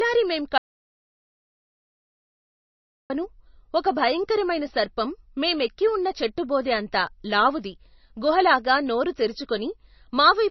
తెల్లారి మేం చెప్పను ఒక భయంకరమైన సర్పం మేమెక్కిఉన్న చెట్టుబోదె అంత లావుది గుహలాగా నోరు తెరుచుకుని మా